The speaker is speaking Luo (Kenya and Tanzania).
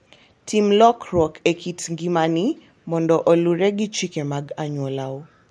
Tim lokruok e kit ngimani mondo oluwre gi chike mag anyuolau.